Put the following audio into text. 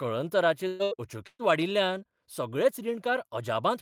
कळंतराचे दर अचकीत वाडिल्ल्यान सगळेच रीणकार अजापांत